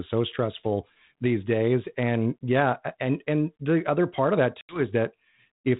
is so stressful these days and yeah, and and the other part of that too is that if